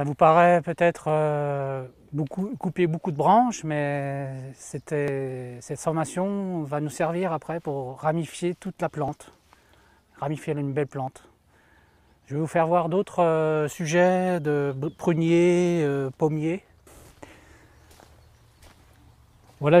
Ça vous paraît peut-être euh, beaucoup, couper beaucoup de branches, mais cette formation va nous servir après pour ramifier toute la plante, ramifier une belle plante. Je vais vous faire voir d'autres euh, sujets de prunier pommier euh, pommiers. Voilà,